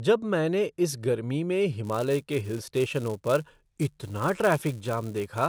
जब मैंने इस गर्मी में हिमालय के हिल स्टेशनों पर इतना ट्रैफ़िक जाम देखा